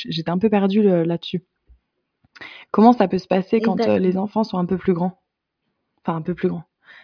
J'étais un peu perdue là-dessus. Comment ça peut se passer quand euh, les enfants sont un peu plus grands Enfin, un peu plus grands.